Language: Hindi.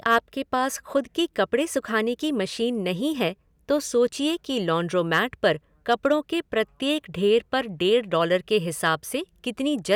आपके पास खुद की कपड़े सूखाने की मशीन नहीं है तो सोचिए कि लॉन्ड्रोमैट पर कपड़ों के प्रत्येक ढेर पर डेढ़ डॉलर के हिसाब से कितनी